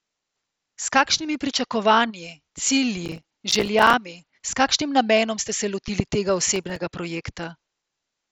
S kašnimi pričakovanji, cilji, željami, s kakšnim namenom ste se lotili tega osebnega projekta?